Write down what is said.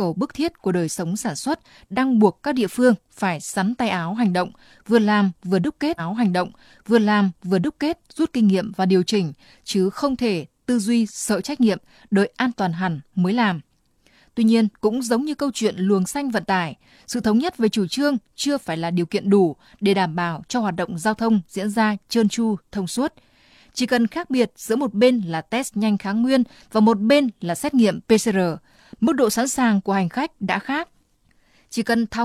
cầu bức thiết của đời sống sản xuất đang buộc các địa phương phải sắn tay áo hành động, vừa làm vừa đúc kết, rút kinh nghiệm và điều chỉnh, chứ không thể tư duy sợ trách nhiệm, đợi an toàn hẳn mới làm. Tuy nhiên, cũng giống như câu chuyện luồng xanh vận tải, sự thống nhất về chủ trương chưa phải là điều kiện đủ để đảm bảo cho hoạt động giao thông diễn ra trơn tru, thông suốt – chỉ cần khác biệt giữa một bên là test nhanh kháng nguyên và một bên là xét nghiệm PCR, mức độ sẵn sàng của hành khách đã khác. Chỉ cần thòng